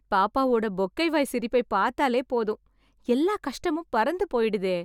பாப்பாவோட பொக்கை வாய்ச்சிரிப்பை பார்த்தாலே போதும், எல்லா கஷ்டமும் பறந்து போய்டுதே...